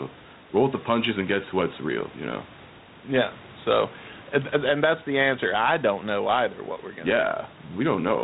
roll with the punches and get to what's real, you know. Yeah. So, and that's the answer. I don't know either what we're gonna. Yeah, do. we don't know